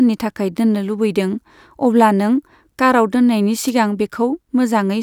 थाखाय दोननो लुबैदों, अब्ला नों काराव दोननायनि सिगां बेखौ मोजाङै